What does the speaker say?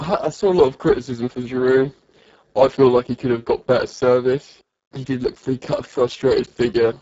ha- I saw a lot of criticism for Giroud. I feel like he could have got better service. He did look free cut, a frustrated figure.